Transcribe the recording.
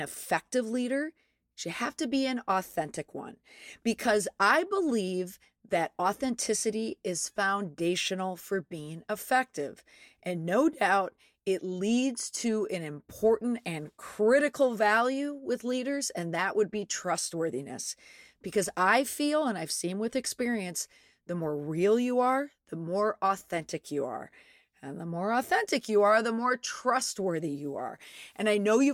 effective leader, you have to be an authentic one because I believe that authenticity is foundational for being effective. And no doubt it leads to an important and critical value with leaders, and that would be trustworthiness. Because I feel, and I've seen with experience, the more real you are, the more authentic you are. And the more authentic you are, the more trustworthy you are. And I know you've